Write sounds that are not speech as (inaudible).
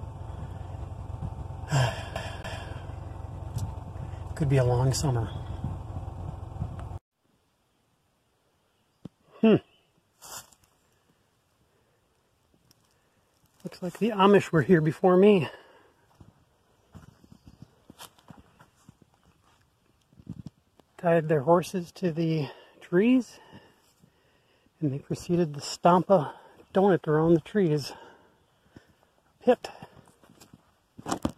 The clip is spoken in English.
(sighs) Could be a long summer. Hmm. Looks like the Amish were here before me. Tied their horses to the trees and they proceeded to stomp a donut around the tree is